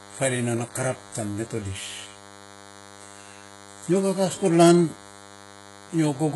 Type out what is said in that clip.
faarei non a karap tan metodis nyo kakaa to skotlan, nyo